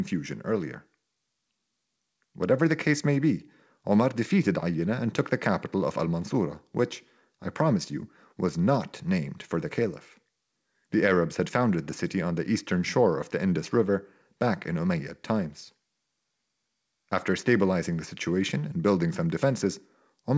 confusion earlier. Whatever the case may be, Omar defeated Ayina and took the capital of Al Mansura, which, I promise you, was not named for the caliph. The Arabs had founded the city on the eastern shore of the Indus River back in Umayyad times. After stabilizing the situation and building some defenses,